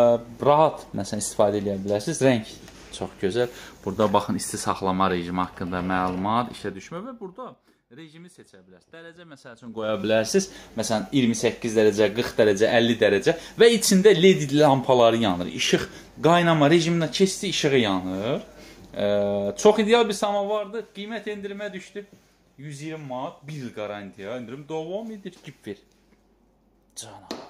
Rahat məsələn istifadə edə bilərsiniz. Rəng çox gözəl. Burada baxın isti saxlama rejimi haqqında məlumat, işə düşmə və burada rejimi seçə bilərsiniz. Dərəcə məsəl üçün qoya bilərsiniz. Məsələn 28 dərəcə, 40 dərəcə, 50 dərəcə və içində LED lampaları yanır. İşıq qaynama rejiminə keçdi, işığı yanır. Ee, çok ideal bir samavardı. Kıymet indirime düştü. 120 manat bir garantiye indirim devam edir. Gip ver. Canım.